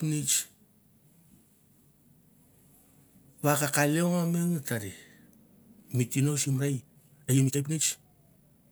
kepnets va ka ka leong ang me tere, mi tino sim rei e i mi kepnets